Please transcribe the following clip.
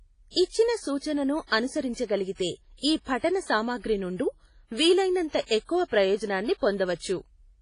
ఇచ్చిన సూచనను అనుసరించగలిగితే ఈ పఠన సామగ్రి నుండు వీలైనంత ఎక్కువ ప్రయోజనాన్ని పొందవచ్చు.